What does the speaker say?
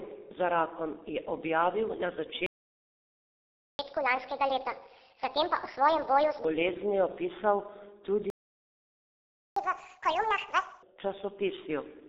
za rakom, je objavil na začetku lanskega leta, zatem pa o svojem boju z boleznijo pisal tudi v kolumnah v časopisju.